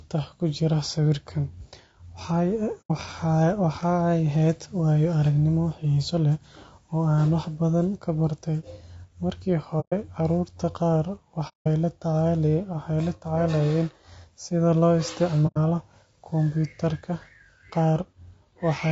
ku jira sawirkan. Waxa ay ahayd waayo-aragnimo xiiso leh oo aan wax badan ka bartay. Markii hore carruurta qaar waxay la tacaalayeen sida loo isticmaalo kombiyuutarka – qaar waxay